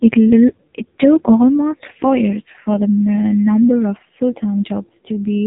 It took almost four years for the number of full-time jobs to be